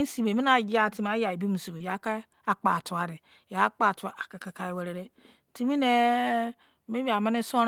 seimbo emene ayatimi ayaseimbo boi ebi bo emine anaeki akpa tuwaidei kon aki akpa tuwaweni kikaiweri dei timinei, maybe ameni